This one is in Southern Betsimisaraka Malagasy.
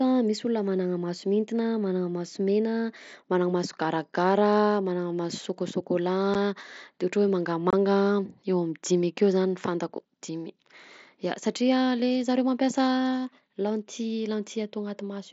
ndreka misy olo manana maso mintina, manana maso mena, mana maso garagara, manana maso chocochocolat a, de ohatra hoe mangamanga eo amin'ny dimy akeo zany fantako dimy ya satria le zareo mampiasa lentille lentille atao agnaty maso